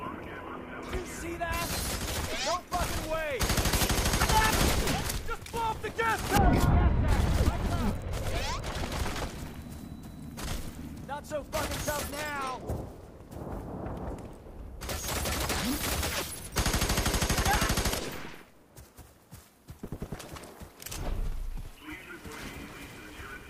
fire! You see that? No fucking way! Just blow up the gas tank! Not so fucking tough now!